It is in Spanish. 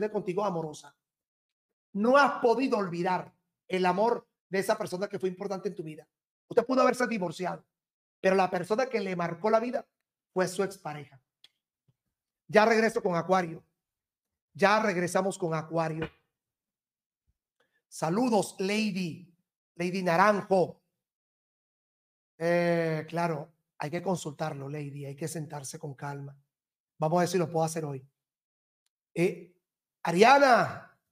contigo amorosa. No has podido olvidar el amor de esa persona que fue importante en tu vida. Usted pudo haberse divorciado, pero la persona que le marcó la vida fue su expareja. Ya regreso con Acuario. Ya regresamos con Acuario. Saludos, Lady, Lady Naranjo. Eh, claro, hay que consultarlo, Lady, hay que sentarse con calma. Vamos a ver si lo puedo hacer hoy. Eh, Ariana,